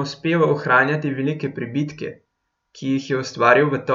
uspeva ohranjati velike pribitke, ki jih je ustvaril v